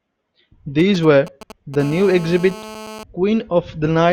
These were "The New Exhibit", "Queen of the Nile"